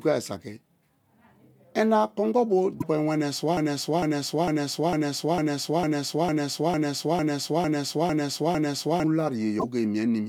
dugai saki i̱na kongo bio japu ewene swai mu lari̱ yeyo mi̱e ni̱mi̱